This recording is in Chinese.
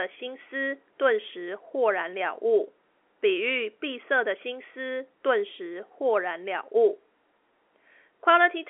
心思顿时豁然了悟。比喻闭塞的心思顿时豁然了悟。Quality